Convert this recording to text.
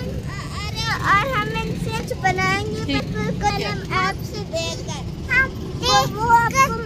और हम इनसे कुछ बनाएंगे पहले हम आपसे देखकर हाँ, वो आपको